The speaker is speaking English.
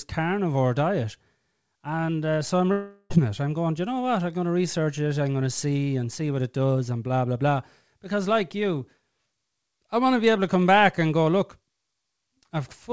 carnivore diet. And uh, so I'm researching it. I'm going, you know what? I'm going to research it. I'm going to see and see what it does and blah, blah, blah. Because, like you, I want to be able to come back and go, look, I've fully